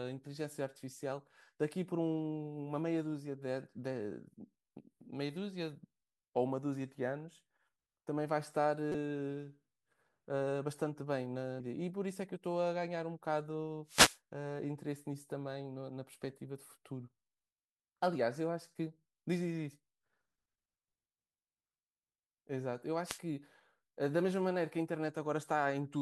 inteligência artificial, daqui por um- uma meia dúzia de, de- meia dúzia ou uma dúzia de anos, também vai estar eh, eh, bastante bem na, vida. E por isso é que eu estou a ganhar um bocado eh, interesse nisso também, no- na perspectiva de futuro. Aliás, eu acho que. Diz, diz, diz. Exato. Eu acho que, eh, da mesma maneira que a internet agora está em tudo